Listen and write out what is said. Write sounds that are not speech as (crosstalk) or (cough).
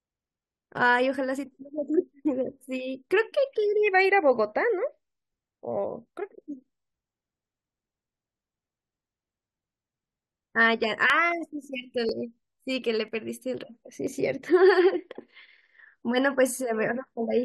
ay, ojalá sí. tenga la oportunidad. (laughs) Sí, creo que Kiri va a ir a Bogotá, ¿no? O creo que... Ah, ya. Ah, sí, es cierto. le- Sí, que le perdiste el rato. Sí, es cierto. (laughs) Bueno, pues a ver, con y